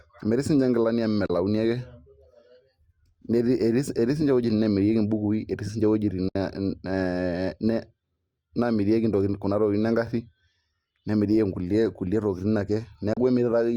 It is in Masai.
nkilani, netii sii ninche wuejitin nemirieki mbukui. Etii wuejitin nemirieki Kuna tokitin egari, nemirieki nkulie tokitin ake, neeku emiri